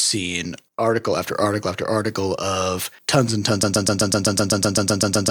seen article after article after article of tons and tons